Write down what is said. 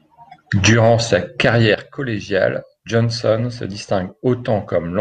Durant sa carrière collégiale, Johnson se distingue autant comme